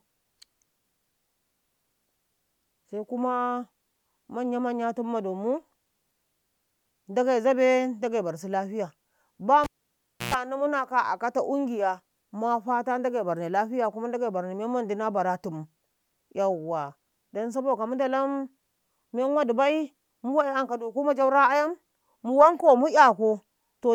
se kuma manya manya tum madonmu ndagai zabe ndagai barsu lafiya ba tani munaka a akata ungiya mafata ndagai barni ,lafiya kuma ndagai kuma ndagai barni memmandi na baratumu yawwa don saboka mun ndalam memwadibai mu uwai anka doku ma jaura ain mu wankau mu 'yako to